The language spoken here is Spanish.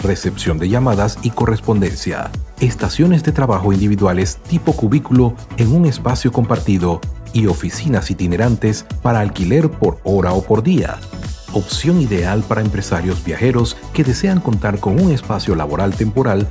recepción de llamadas y correspondencia. Estaciones de trabajo individuales tipo cubículo en un espacio compartido y oficinas itinerantes para alquiler por hora o por día, opción ideal para empresarios viajeros que desean contar con un espacio laboral temporal